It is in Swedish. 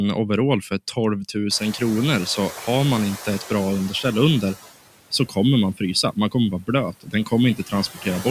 en overall för 12 000 kronor. Så har man inte ett bra underställ under så kommer man frysa. Man kommer vara blöt. Den kommer inte transportera